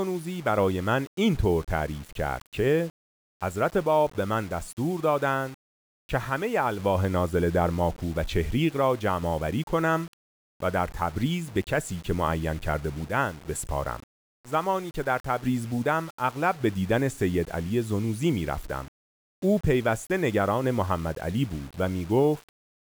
زنوزی برای من اینطور تعریف کرد که حضرت باب به من دستور دادند که همه الواح نازله در ماکو و چهریق را جمعآوری کنم و در تبریز به کسی که معین کرده بودند بسپارم زمانی که در تبریز بودم اغلب به دیدن سید علی زنوزی می رفتم. او پیوسته نگران محمد علی بود و می گفت